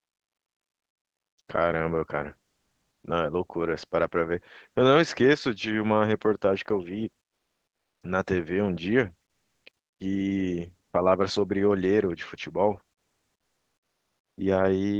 Caramba, cara. Não, é loucura, se parar pra ver. Eu não esqueço de uma reportagem que eu vi na TV um dia. que falava sobre olheiro de futebol, e aí